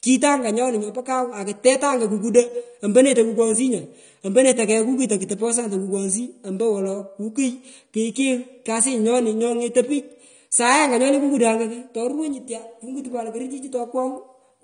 Chitanga nyoni nyopo kau akutetangaa kukudo ombone tokukwoghshiyi nyu omponetokegh kukui tokutopoisany tokukwoghshiyi ompowolo kukui kikigh kasinyi nyoni nyongetoi pich sae anga nyoni le kukudanga ko toruwonyi tya kungutu pat lo koru chichi tokwogh